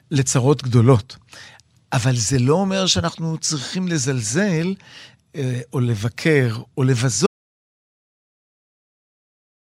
לצרות גדולות. אבל זה לא אומר שאנחנו צריכים לזלזל אה, או לבקר או לבזות